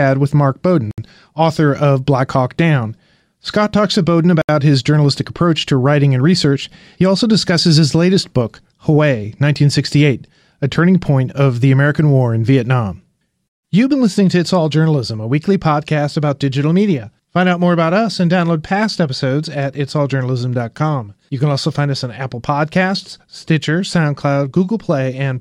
had with Mark Bowden, author of Black Hawk Down. Scott talks to Bowden about his journalistic approach to writing and research. He also discusses his latest book, Hue, 1968, a turning point of the American war in Vietnam. You've been listening to It's All Journalism, a weekly podcast about digital media. Find out more about us and download past episodes at itsalljournalism.com. You can also find us on Apple Podcasts, Stitcher, SoundCloud, Google Play, and